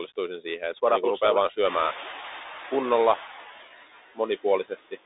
kallistuisin siihen, että suoraan niin rupeaa vaan syömään kunnolla, monipuolisesti,